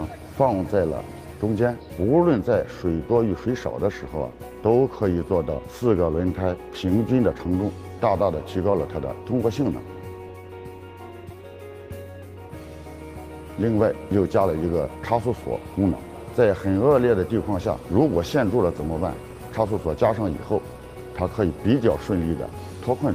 放在了中间，无论在水多与水少的时候啊，都可以做到四个轮胎平均的承重，大大的提高了它的通过性能。另外又加了一个差速锁功能，在很恶劣的地况下，如果陷住了怎么办？差速锁加上以后，它可以比较顺利的脱困